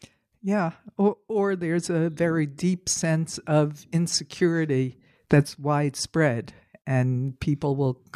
Yeah, or, or there's a very deep sense of insecurity that's widespread and people will